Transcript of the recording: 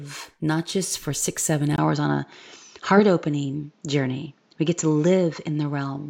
not just for six, seven hours on a heart opening journey. We get to live in the realm